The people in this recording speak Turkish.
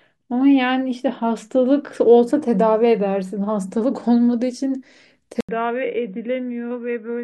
Ama yani işte hastalık olsa tedavi edersin. Hastalık olmadığı için tedavi edilemiyor ve böyle